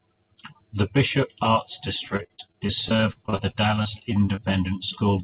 The Bishop Arts District is served by the Dallas Independent School